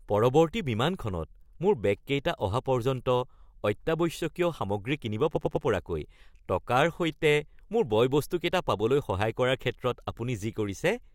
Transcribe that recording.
পৰৱৰ্তী বিমানখনত মোৰ বেগকেইটা অহা পৰ্যন্ত অত্যাৱশ্যকীয় সামগ্ৰী কিনিব পৰাকৈ টকাৰ সৈতে মোৰ বয়-বস্তকেইটা পাবলৈ সহায় কৰাৰ ক্ষেত্ৰত আপুনি যি কৰিছে